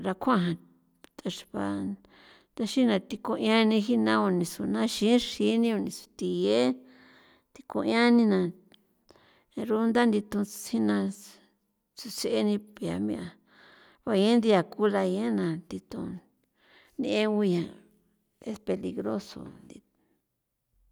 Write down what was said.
rakjuan tehsban texina thi ku'ian ni jii na suna si xi xi ne o ni so thiye thi kuya nina rogunda ndithon tsjina sits'eni pia mia guaye nthia ku la yena nditon n'en guya es peligroso ndi.